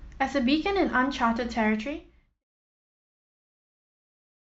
as a beacon in uncharted territory it is your job to ensure that right are protected